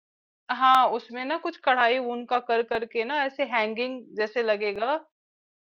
हाँ उसमें ना कुछ कढ़ाई ऊन का कर करके ना ऐसे हैंगिंग जैसे लगेगा